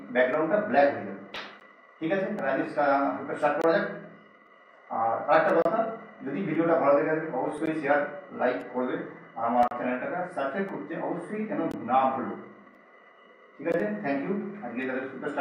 ব্যাকগ্রাউন্ডটা ব্ল্যাক হয়ে যাবে ঠিক আছে তাহলে আজকে স্টার্ট করা যাক আর আরেকটা কথা যদি ভিডিওটা ভালো লেগে থাকে অবশ্যই শেয়ার লাইক করবে আর আমার চ্যানেলটাকে সাবস্ক্রাইব করতে অবশ্যই যেন না ভুলো ঠিক আছে থ্যাংক ইউ আজকে তাহলে শ্যুটটা